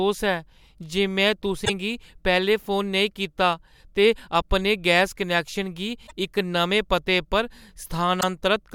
ऐ जे में तुसें गी पैह्‌लें फोन नेईं कीता ते अपने गैस कनैक्शन गी इक नमें पते पर स्थानांतरत